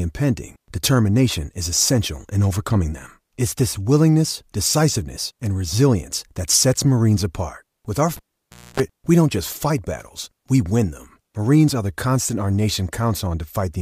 impending, determination is essential in overcoming them. It's this willingness, decisiveness, and resilience that sets Marines apart. With our we don't just fight battles, we win them. Marines are the constant our nation counts on to fight the